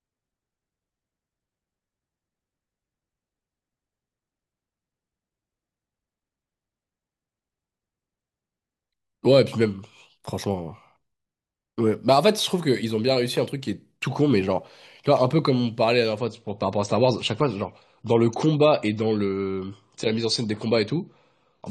Ouais, puis même, franchement. Ouais. Bah, en fait, je trouve qu'ils ont bien réussi un truc qui est tout con, mais genre, tu vois, un peu comme on parlait la dernière fois pour- par rapport à Star Wars, chaque fois, genre, dans le combat et dans le, tu sais, la mise en scène des combats et tout, en